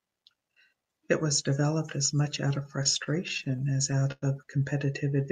It was developed as much out of frustration as out of competitive